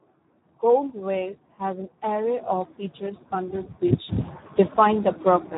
GoldWave has an array of features bundled which define the program.